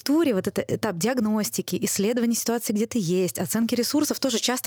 культуре вот этот этап диагностики, исследования ситуации, где ты есть, оценки ресурсов тоже часто